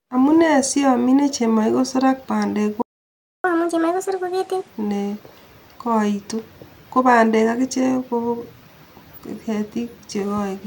Amune siomine chemokikosor ak pandeek ko amun chemokikosor ko ketit ne koitu ko pandeek ak akichek ko ketiik chegoekitu.